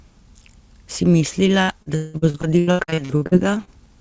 Si mislila, da se bo zgodilo kaj drugega?